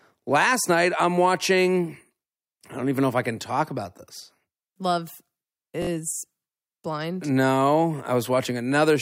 last night I'm watching. I don't even know if I can talk about this. Love is blind? No, I was watching another